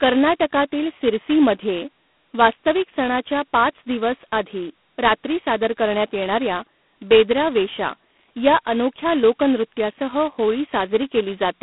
कर्नाटकातील सिरसीमध्ये, वास्तविक सणाच्या पाच दिवस आधी रात्री सादर करण्यात येणाऱ्या 'बेदरा वेशा' या अनोख्या लोकनृत्यासह होळी साजरी केली जाते.